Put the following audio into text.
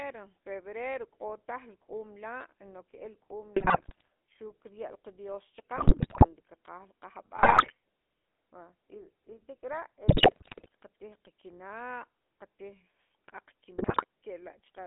febrero, k'o taj li k'uum la' no que el k'uum la xu' kirya' lo qa Dios chaqan cuando kiqaj li jab'aal y tek'ara' kartij qakinaq' qatij q'aq kinaq' kela' xaqara'